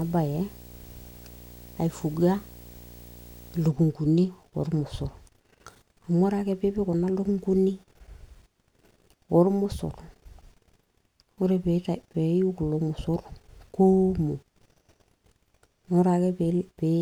baye aifuga ilukunguni oormosorr amu ore ake piipik kuna lukunguni ormosorr ore peiu kulo mosoorr kuumok naa ore ake piiya